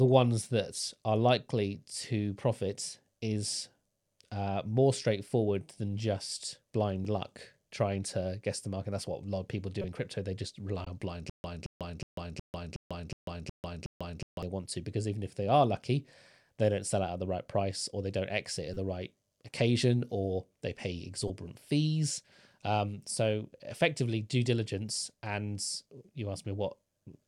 ones that are likely to profit is uh, more straightforward than just blind luck trying to guess the market. That's what a lot of people do in crypto. They just rely on blind they want to. Because even if they are lucky, they don't sell out at the right price, or they don't exit at the right occasion, or they pay exorbitant fees. Um, so effectively, due diligence. And you asked me what